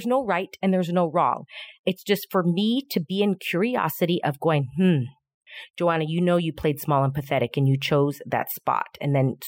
no right and there's no wrong. It's just for me to be in curiosity of going, hmm, Joanna, you know you played small and pathetic and you chose that spot. And then